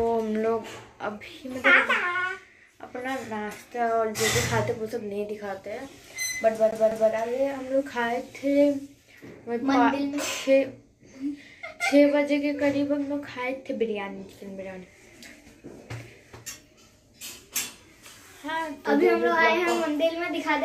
हम लोग अभी मतलब अपना नाश्ता और जो भी खाते वो सब नहीं दिखाते हैं बट बता रहे हम लोग खाए थे छः छः बजे के करीब हम लोग खाए थे बिरयानी चिकन बिरयानी हाँ तो अभी हम लोग आए हैं मंदिर में दिखा